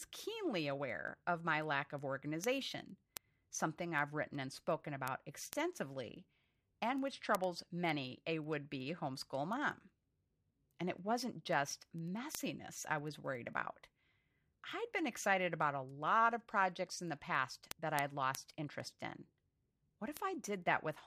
keenly aware of my lack of organization, something I've written and spoken about extensively, and which troubles many a would be homeschool mom. And it wasn't just messiness I was worried about. I'd been excited about a lot of projects in the past that I had lost interest in. What if I did that with